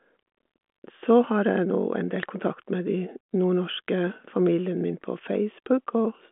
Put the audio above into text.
Så har jeg nå en del kontakt med de nordnorske familien min på Facebook, og s